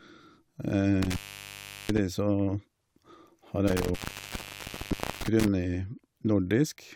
så har i nordisk.